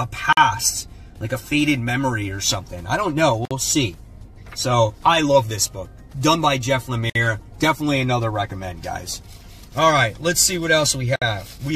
a past, like a faded memory or something? I don't know. We'll see. So I love this book. Done by Jeff Lemire. Definitely another recommend, guys. All right, let's see what else we have. We